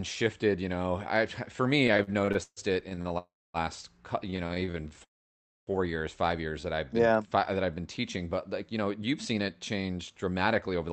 shifted. You know, I, for me, I've noticed it in the last, you know, even four years, five years that I've been yeah. fi- that I've been teaching. But like, you know, you've seen it change dramatically over the